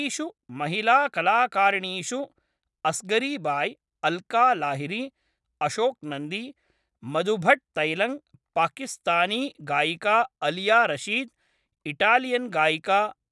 महिलाकलाकारिणीषु अस्गरी बाय्, अल्का लाहिरी, अशोक् नन्दी, मधु भट्ट् तैलङ्ग्, पाकिस्तानी गायिका आलिया रशीद्, इटालियन् गायिका